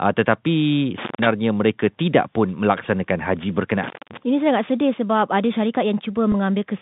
uh, tetapi sebenarnya mereka tidak pun melaksanakan haji berkenaan. Ini sangat sedih sebab ada syarikat yang cuba mengambil